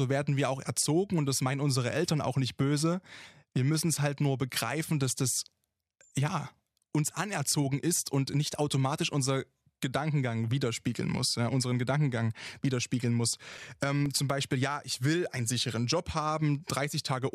so werden wir auch erzogen und das meinen unsere Eltern auch nicht böse. Wir müssen es halt nur begreifen, dass das, ja, uns anerzogen ist und nicht automatisch unser Gedankengang widerspiegeln muss, ja, unseren Gedankengang widerspiegeln muss. Ähm, zum Beispiel, ja, ich will einen sicheren Job haben, 30 Tage